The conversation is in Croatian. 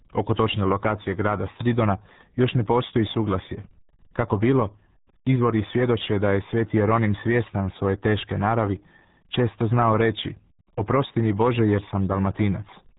Oko točne lokacije grada Stridona još ne postoji suglasje. Kako bilo, izvori svjedoče da je sveti Jeronim svjestan svoje teške naravi, često znao reći Oprosti mi Bože jer sam dalmatinac.